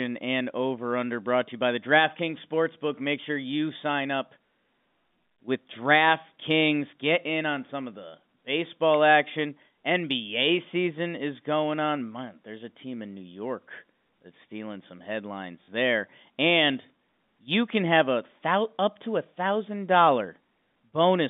and over under brought to you by the DraftKings Sportsbook. Make sure you sign up with DraftKings. Get in on some of the baseball action. NBA season is going on. Man, there's a team in New York that's stealing some headlines there. And you can have a thou- up to a thousand dollar bonus